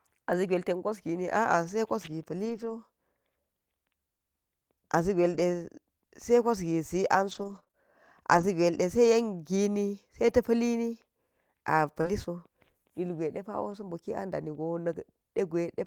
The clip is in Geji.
azi gwail ten kosni a'a sai kosgi pa̱liso, azi gwail ten sai kosgi zi anso azi gwailde sai yengini saita̱ pa̱lini a paliso, ilgwai ɗepa̱wo sa doki an ɗanigo nak ɗegwai